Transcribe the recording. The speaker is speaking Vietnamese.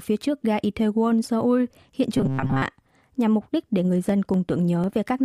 phía trước ga Itaewon, Seoul, hiện trường thảm họa, nhằm mục đích để người dân cùng tưởng nhớ về các